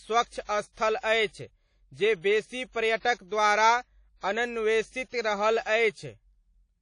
स्वच्छ स्थल अछि जे बेसी पर्यटक द्वारा अनन्वेषित रहल अछि।